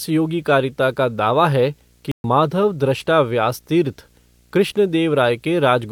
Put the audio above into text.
व्यासयोगिकारिता का दावा है कि माधव द्रष्टा व्यासतीर्थ कृष्ण देव राय के राजगुरु